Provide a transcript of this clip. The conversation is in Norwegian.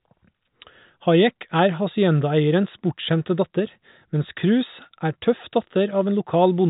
Hayek er haciendaeierens bortskjemte datter, mens Cruz er tøff datter av en lokal